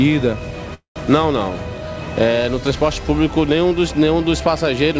ferida? Não, não. É, no transporte público, nenhum dos, nenhum dos passageiros,